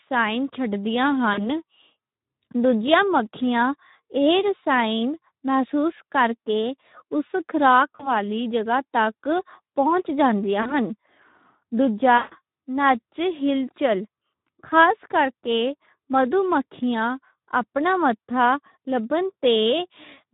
سگنلز چھڈ دِندیاں ہن۔ دوجھا مکھیاں ایہ سگنلز محسوس کرکے اوس خوراک والی جگہ تک پہنچ جان دیا ہن۔ تیجا ناچ ہل چال خاص کرکے مکھیاں متھے تے